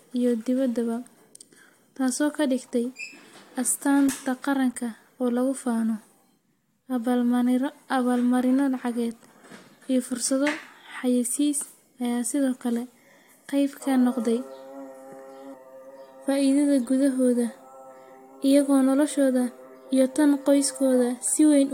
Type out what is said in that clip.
iyo dibaddaba, taasoo ka dhigtay astaan qaran oo lagu faano. Abaalmarino lacageed iyo fursado xayaysiis ayaa sidoo kale qeyb ka noqday faa’iidada guulahooda, iyagoo noloshooda iyo tan qoysaskooda si weyn